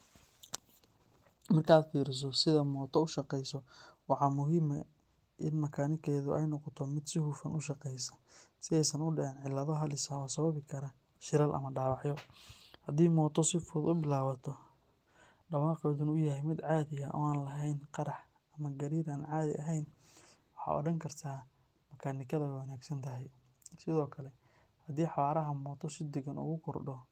Marka aad fiiriso sida mooto u shaqayso, waxa muhiim ah in makaanikadeedu ay noqoto mid si hufan u shaqaysa, si aysan u dhicin cilado halis ah oo sababi kara shilal ama dhaawacyo. Haddii mooto si fudud u bilaabato, dhawaaqeeduna uu yahay mid caadi ah oo aan lahayn qarxar ama gariir aan caadi ahayn, waxaad odhan kartaa makaanikada waa wanaagsan tahay. Sidoo kale, haddii xawaaraha mooto si deggan ugu kordho